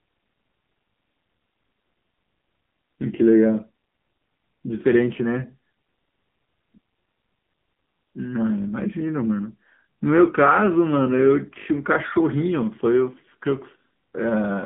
que legal. Diferente, né? Não, imagina, mano. No meu caso, mano, eu tinha um cachorrinho. Foi, eu creio que, é,